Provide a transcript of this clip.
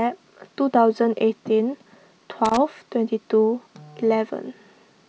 two thousand and eighteen twelve twenty two eleven